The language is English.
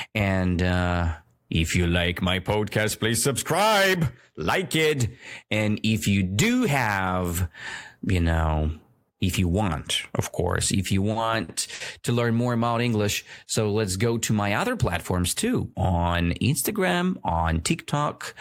And uh, if you like my podcast, please subscribe, like it. And if you do have, you know, if you want, of course. If you want to learn more about English, so let's go to my other platforms too on Instagram, on TikTok,